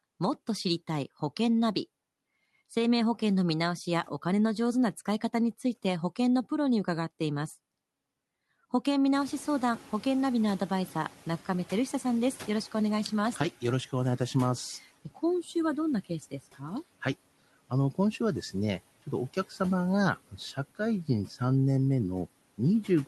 もっと知りたい保険ナビ。生命保険の見直しやお金の上手な使い方について保険のプロに伺っています。保険見直し相談、保険ナビのアドバイザー、中亀照久さんです。よろしくお願いします。はい、よろしくお願いいたします。今週はどんなケースですかはい。あの、今週はですね、ちょっとお客様が社会人3年目の25